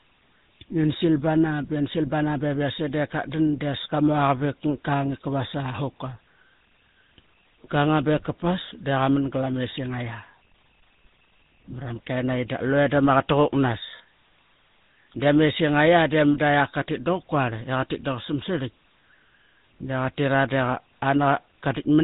diana silbana ii ya na lasilban be yi, yas ee daqatdan as dias kamuaqavap ip qang ip qa va a hoker qanga bep qa pas de qanian galama essingaqi. Marama kenayi lu ee dama qaqet taquknas diama essingalqi dema da oquk katit daqa quar ka samarik de qatra baqa ditmani dian a mada qadit